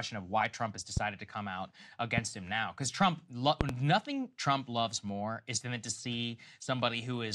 question of why why Trump has decided to come out against him now. Because Trump, lo- nothing Trump loves more is than to see somebody who is